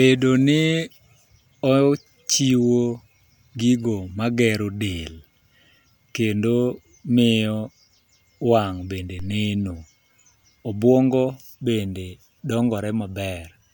Bedo ni ow chiwo gigo ma gero del, kedno miyo wang' bende neno. Obwongo bende dongore maber,